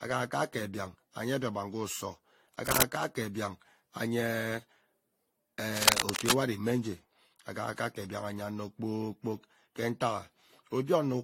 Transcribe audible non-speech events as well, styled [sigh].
aghaha kaeke biang anye Biakpen ke uso aughah kaeke biang anyeee [hesitation] otuwe ari imuenghe aghaha kaeke biang anye ano kpoo kpok ke utatha obio ono